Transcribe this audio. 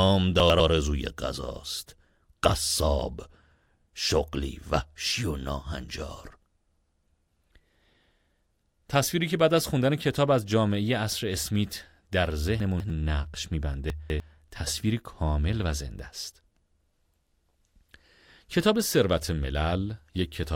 مدام در آرزوی غذاست قصاب شغلی وحشی و ناهنجار تصویری که بعد از خوندن کتاب از جامعه اصر اسمیت در ذهنمون نقش میبنده تصویری کامل و زنده است کتاب ثروت ملل یک کتاب